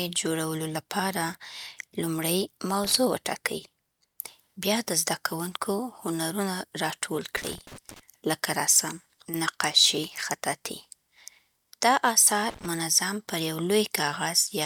جوړولو لپاره، لومړی موضوع وټاکئ، بیا د زده‌کوونکو هنرونه راټول کړئ لکه رسم، نقاشي، خطاطي. دا آثار منظم پر یو لوی کاغذ یا